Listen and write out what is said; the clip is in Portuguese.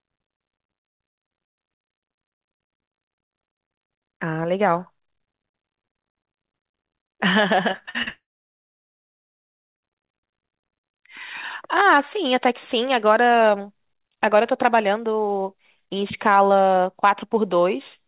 Ah, legal. Ah, sim, até que sim. Agora, agora eu tô trabalhando em escala quatro por dois.